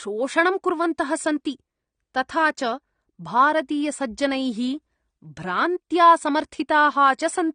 शोषणं कुर्वन्तः सन्ति, तथा च भारतीयसज्जनैः भ्रान्त्या समर्थिताः च सन्ति।